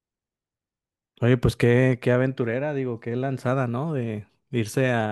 Oye, pues qué, qué aventurera, digo, qué lanzada, ¿no? De irse